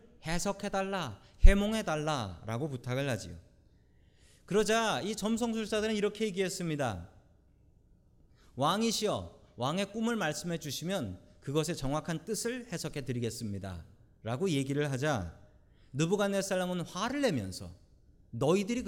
해석해달라, 해몽해달라 라고 부탁을 하지요. 그러자 이 점성술사들은 이렇게 얘기했습니다. 왕이시여, 왕의 꿈을 말씀해 주시면 그것의 정확한 뜻을 해석해 드리겠습니다. 라고 얘기를 하자 느부갓네살람은 화를 내면서 너희들이